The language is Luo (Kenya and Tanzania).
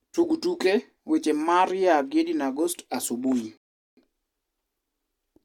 tug tuke weche mar ya gidi na gosti asubuhi